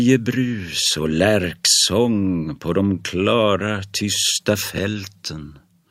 Böljebrus och lärksång på de klara, tysta fälten.